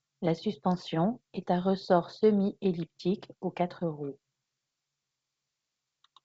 La suspension est à ressorts semi-elliptiques aux quatre roues.